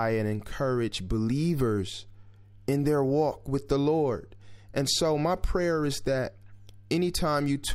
and encourage believers in their walk with the Lord. And so my prayer is that anytime you